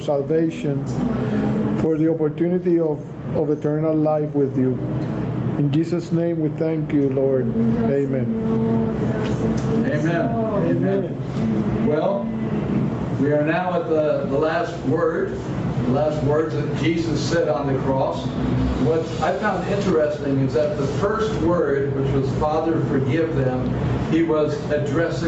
salvation, for the opportunity of, of eternal life with you. In Jesus' name we thank you, Lord. Amen. Amen. Amen. Well, we are now at the, the last word, the last words that Jesus said on the cross. What I found interesting is that the first word, which was Father, forgive them, he was addressing